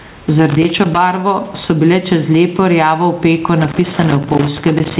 Z rdečo barvo so bile čez lepo rjavo opeko napisane opolzke